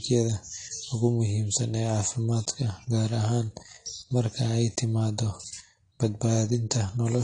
adeegyada ugu muhiimsan ee caafimaadka, gaar ahaan marka ay timaaddo badbaadinta nolosha